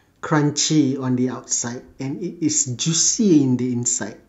crunchy on the outside and it is juicy in the inside